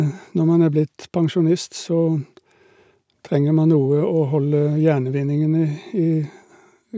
Når man er blitt pensjonist, så trenger man noe å holde hjernevindingene i i